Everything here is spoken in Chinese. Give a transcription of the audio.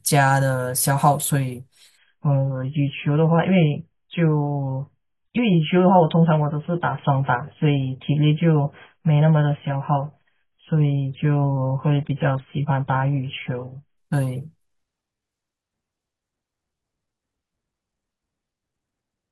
加的消耗。所以，呃，羽球的话，因为就因为羽球的话，我通常我都是打双打，所以体力就没那么的消耗，所以就会比较喜欢打羽球。对，